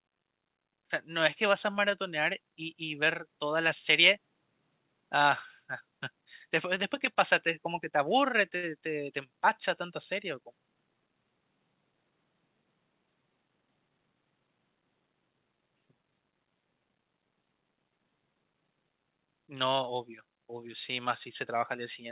O sea, no es que vas a maratonear y, y ver toda la serie. Ah, Después, después ¿qué pasa? Te, como que te aburre, te, te, te empacha tanta serie. ¿o cómo? No, obvio, obvio, sí, más si se trabaja al día siguiente,